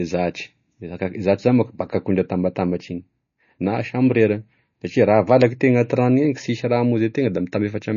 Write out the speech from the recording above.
zatry zaka- zatry zany monko bakakondro atambatambatriny na sambrera satria raha valaky itena anaty rano iny sisy raha amonzy atena da mitabefatra